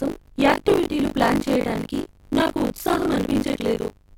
యాక్టివిటీలు plan చెయ్యటానికి నాకు ఉత్సాహం అనిపించట్లేదు.